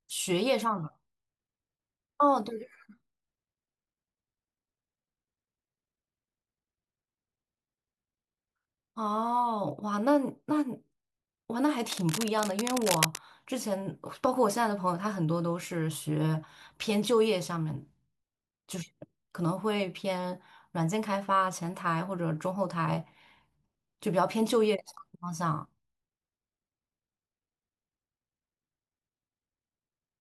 学业上的。哦，对。哦，哇，那那哇，那还挺不一样的，因为我之前包括我现在的朋友，他很多都是学偏就业上面，就是可能会偏软件开发、前台或者中后台，就比较偏就业方向。